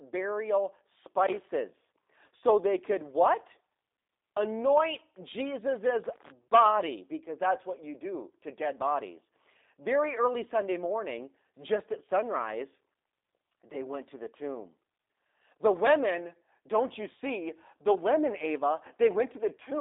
burial spices so they could what? Anoint Jesus' body, because that's what you do to dead bodies. Very early Sunday morning, just at sunrise, they went to the tomb. The women, don't you see, the women, Ava, they went to the tomb